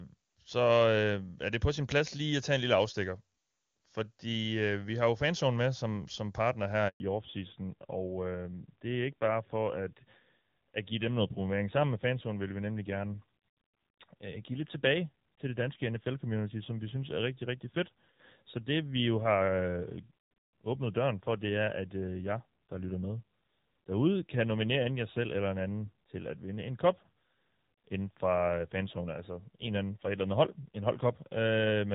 så øh, er det på sin plads lige at tage en lille afstikker. Fordi øh, vi har jo Fanzone med som, som partner her i offseason, og øh, det er ikke bare for at, at give dem noget promovering. Sammen med Fanzone vil vi nemlig gerne øh, give lidt tilbage til det danske NFL-community, som vi synes er rigtig, rigtig fedt. Så det vi jo har øh, åbnet døren for, det er, at øh, jeg, der lytter med derude, kan nominere en jeg selv eller en anden til at vinde en kop inden fra øh, fanzone, altså en eller anden fra et eller andet hold, en holdkop øh, med